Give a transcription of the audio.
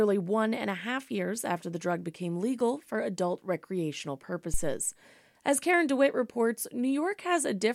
nearly one and a half years after the drug became legal for adult recreational purposes. As Karen DeWitt reports, New York has a different